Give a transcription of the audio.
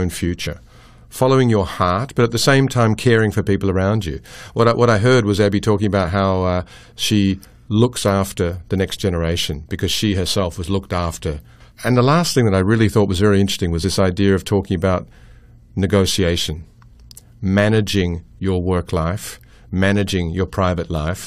own future, following your heart, but at the same time caring for people around you. What I, what I heard was Abby talking about how uh, she looks after the next generation because she herself was looked after. And the last thing that I really thought was very interesting was this idea of talking about negotiation, managing your work life managing your private life